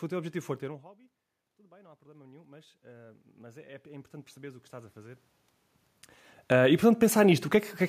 o teu objetivo for ter um hobby, tudo bem, não há problema nenhum, mas, mas é, é importante perceberes o que estás a fazer Uh, e portanto, pensar nisto, o que, é que, o que, é